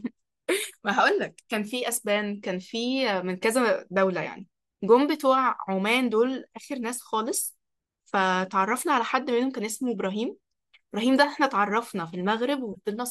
ما هقولك كان في أسبان كان في من كذا دولة يعني جم بتوع عمان دول آخر ناس خالص فتعرفنا على حد منهم كان اسمه إبراهيم ابراهيم ده احنا اتعرفنا في المغرب وفضلنا